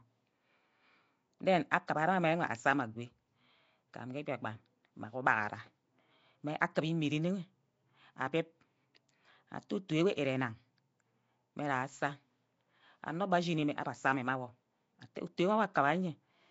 ke igben nne weh aje usack onor ke ren onor then agurame asa mme ago gam ge mbiakpan mmageh ubaghara, mmeh akiba imeren enwe abib, atte otu ewe ere nang, mme asa, onor mme ashini mme, mme abba asame mme awor, akiba iye